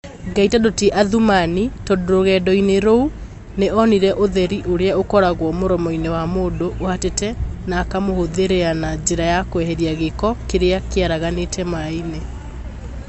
Ngai tondu ti Athuman, tondũ rũgendo-inĩ rũu nĩ onire ũtheri ũrĩa ũkoragwo mũromo-inĩ wa mũndũ ũhatĩte na akamũhũthĩriana njira ya kweheria gĩko kĩrĩa kĩaraganĩte maĩ-inĩ